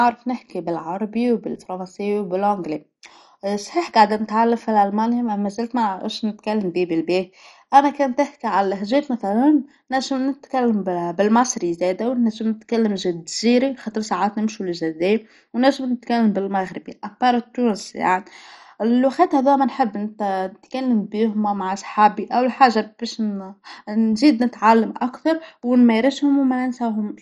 نعرف نحكي بالعربي وبالفرنسيه وبالأونقلي، اه صحيح قاعدة نتعلم في الألماني مع مساف معودش نتكلم بيه ف البيت، انا كنت أحكي عن اللهجات مثلا ناشوا ونتكلم بالمصرى زادا ناشو نتكلم الجزيرة خاطر ساعات نمشو للچزائر ونسو نتكلم بالمغربى، أقرت تونس يعنى اللوخات ديما نحب نت-ننتكل بيهم مع صحابى، أول حاجة بيش ن-نزيد نتعلم نتكلم مع صحابي اول حاجة باش نزيد أكثر ونمارسهم ومننساهمش.